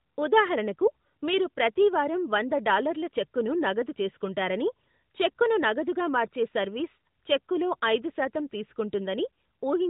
ఉదాహరణకు, మీరు ప్రతి వారం వంద డాల్లర్ల చెక్కును నగదు చేసుకుంటారని, చెక్కును నగదుగా మార్చే సర్వీస్ చెక్కులో ఐదు శాతం తీసుకుంటుందని